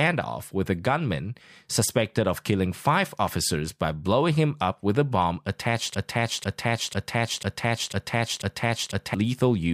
standoff with a gunman suspected of killing five officers by blowing him up with a bomb attached lethal use